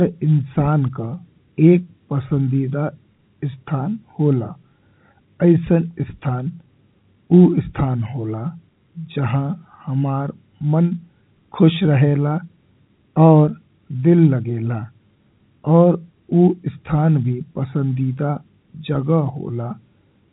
इंसान क एक पसंदीदा स्थान होला। अइसन स्थान ऊ स्थान होला जहाँ हमार मन खुश रहेला और दिल लगे ला। और ऊ स्थान भी पसंदीदा जगह होला